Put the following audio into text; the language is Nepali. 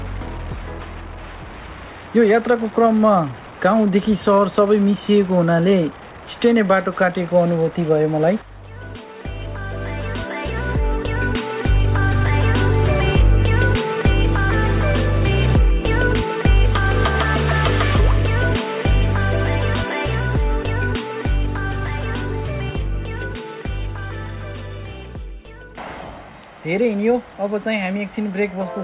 यो यात्राको क्रममा गाउँदेखि सहर सबै मिसिएको हुनाले छिटै नै बाटो काटेको अनुभूति भयो मलाई धेरै हिँड्यो अब चाहिँ हामी एकछिन ब्रेक बस्दछौँ